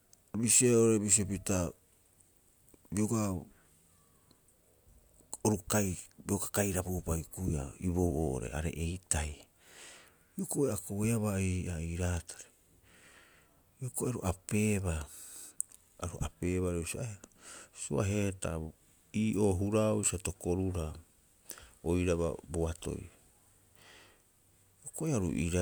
bisioea oo'ore bisio pita bioga oru kai bioga kairapiu'upa hukuiia iboou oo'ore are'ei tahi. Hioko'i a koeabaa ii'aa ii'raatari, hioko'i aru apeebaa aru apeeba oo'ore bisio ae, suhaheetaa ii'oo huraau sa tokoruraa oiraba bo atoi. Hiok'oi aru